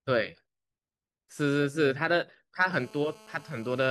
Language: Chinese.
对，是是是，他它的它很多它很多